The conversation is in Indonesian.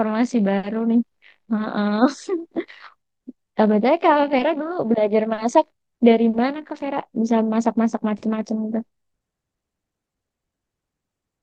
informasi baru nih. Heeh. Nah, Betulnya Kak Vera dulu belajar masak dari mana Kak Vera bisa masak-masak macam-macam gitu?